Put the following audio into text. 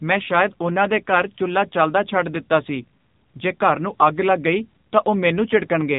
ਮੈਂ ਸ਼ਾਇਦ ਉਨ੍ਹਾਂ ਦੇ ਘਰ ਚੁੱਲ੍ਹਾ ਚੱਲਦਾ ਛੱਡ ਦਿੱਤਾ ਸੀ। ਜੇ ਘਰ ਨੂੰ ਅੱਗ ਲੱਗ ਗਈ ਤਾਂ ਉਹ ਮੈਨੂੰ ਝਿੜਕਣਗੇ।